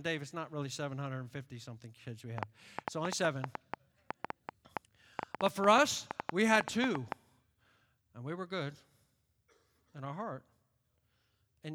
Dave, it's not really 750 something kids we have, it's only seven. But for us, we had two, and we were good in our heart and,